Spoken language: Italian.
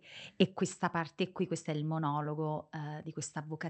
e questa parte qui, questo è il monologo eh, di questa